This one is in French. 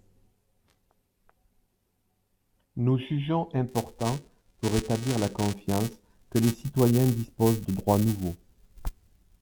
Nous jugeons important, pour rétablir la confiance, que les citoyens disposent de droits nouveaux.